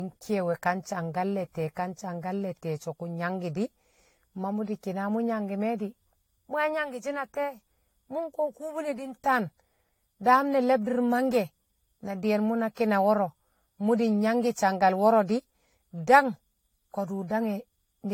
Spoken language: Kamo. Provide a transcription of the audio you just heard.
nki̱ye̱we̱ ka ncangke̱l le̱ te̱e̱ ka ncangkal le̱ te̱e̱ so̱ kṵ nyangki̱ di̱ ma mṵ di̱ ki̱na nangkum e̱ di̱, mṵ yang nyangki̱ shi̱ na te̱e̱ mṵ nko kubine di̱ ntan daam ne̱ le̱bdi̱r mangke̱ na di̱ye̱n mṵ na ki̱na wo̱ro̱ mṵ di̱ nyangki̱ sang kal wo̱ro̱ di̱ dang ko̱dṵ dang e̱,